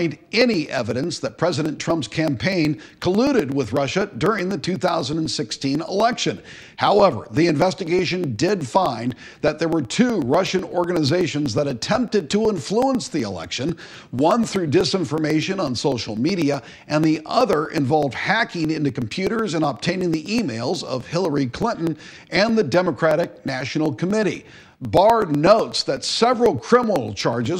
any evidence that President Trump's campaign colluded with Russia during the 2016 election. However, the investigation did find that there were two Russian organizations that attempted to influence the election one through disinformation on social media, and the other involved hacking into computers and obtaining the emails of Hillary. Hillary Clinton and the Democratic National Committee. Barr notes that several criminal charges